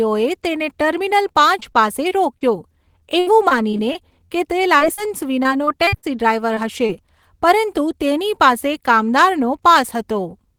તેને ટર્મિનલ પાંચ પાસે રોક્યો, એવું માનીને કે તે લાઇસન્સ વિનાનો ટેક્સી ડ્રાઈવર હશે, પરંતુ તેની પાસે કામદારનો પાસ હતો.